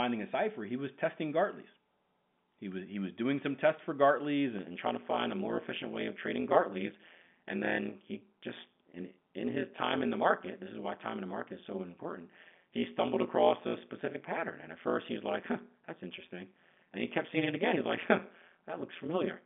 finding a cypher. He was testing Gartley's. He was he was doing some tests for Gartley's and, and trying to find a more efficient way of trading Gartley's. And then he just in in his time in the market, this is why time in the market is so important. He stumbled across a specific pattern, and at first he was like, huh, "That's interesting," and he kept seeing it again. He's like, huh, "That looks familiar,"